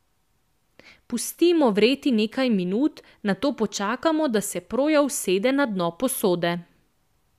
Pustimo vreti nekaj minut, nato počakamo, da se proja usede na dno posode.